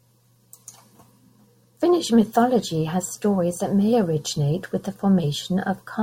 Finnish mythology has stories that may originate with the formation of